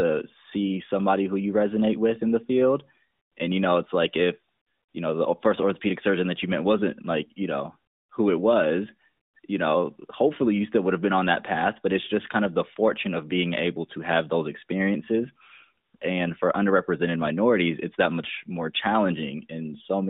to see somebody who you resonate with in the field. And you know, it's like if, you know, the first orthopedic surgeon that you met wasn't like, you know, who it was, you know, hopefully you still would have been on that path, but it's just kind of the fortune of being able to have those experiences. And for underrepresented minorities, it's that much more challenging in so